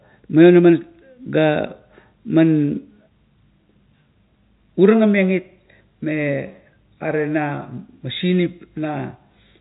maionamat ga man, uraga mengit me are na maunip na